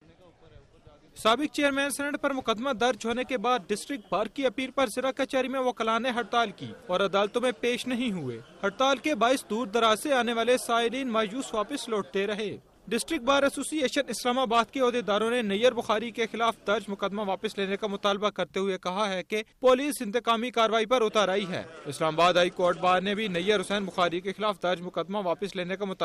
सबक chairman senate पर मुकदमा दर्ज होने के बाद डिस्ट्रिक्ट बार की अपील पर जिला कचहरी में वकला ने हड़ताल की और अदालतों में पेश नहीं हुए हड़ताल के बाईस दूर दराज ऐसी आने वाले सायरीन मायूस वापस लौटते रहे डिस्ट्रिक्ट बार एसोसिएशन इस्लामाबाद के अहदेदारों ने नैयर बुखारी के खिलाफ दर्ज मुकदमा वापस लेने का मुतालबा करते हुए कहा है की पुलिस इंतकामी कार्रवाई आरोप उतर आई है इस्लामाबाद हाई कोर्ट बार ने भी नैयर हुसैन बुखारी के खिलाफ दर्ज मुकदमा वापस लेने का